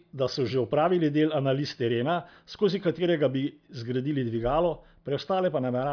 da so že opravili del analiz terena, skozi katerega bi zgradili dvigalo, preostale pa